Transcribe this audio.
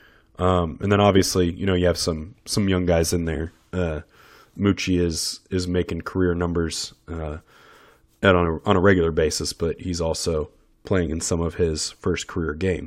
Um, and then obviously, you know, you have some some young guys in there. Uh, Mucci is is making career numbers uh, at on a on a regular basis, but he's also playing in some of his first career games.